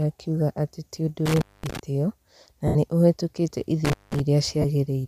akiuga atĩ ti ũndũ gĩtĩo, na nĩ ũhĩtũkĩte ithimi iria ciagĩrĩire.